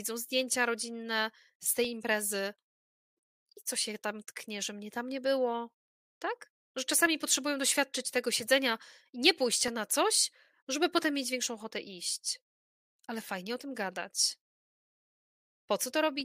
widzą zdjęcia rodzinne z tej imprezy i co się tam tknie, że mnie tam nie było, tak? Że czasami potrzebują doświadczyć tego siedzenia i nie pójścia na coś, żeby potem mieć większą ochotę iść. Ale fajnie o tym gadać. Po co to